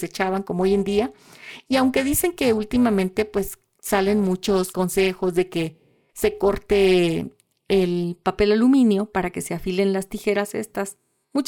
desechaban como hoy en día. Y aunque dicen que últimamente pues salen muchos consejos de que se corte el papel aluminio para que se afilen las tijeras estas